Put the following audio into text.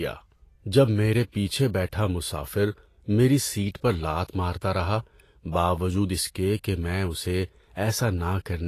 دیا جب میرے پیچھے بیٹھا مسافر میری سیٹ پر لات مارتا رہا باوجود اس کے کہ میں اسے ایسا نہ کرنے